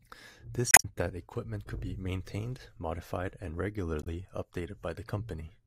This meant that equipment could be maintained, modified, and regularly updated by the company.